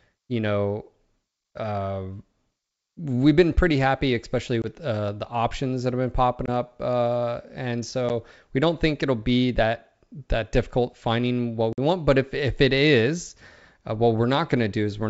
you know uh, we've been pretty happy, especially with uh, the options that have been popping up, uh, and so we don't think it'll be that that difficult finding what want. But if if it is, uh, what we're not going to do is we're